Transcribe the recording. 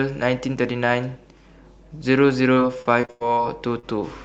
nineteen thirty nine Zero Zero five four two two